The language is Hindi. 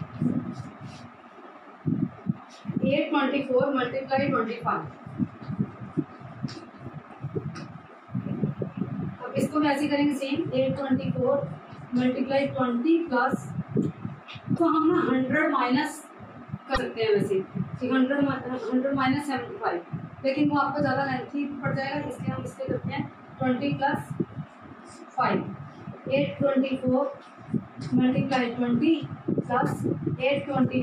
eight twenty four multiply twenty five अब इसको कैसे करेंगे same eight twenty four multiply twenty plus इसको हम ना हंड्रेड माइनस कर सकते हैं वैसे कि hundred hundred minus seventy five लेकिन वो आपको ज़्यादा लेंथी पड़ जाएगा इसलिए हम इसलिए करते हैं twenty plus five eight twenty four multiply twenty plus eight twenty